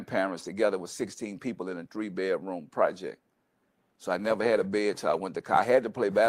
grandparents together was 16 people in a three bedroom project. So I never had a bed till I went to college. I had to play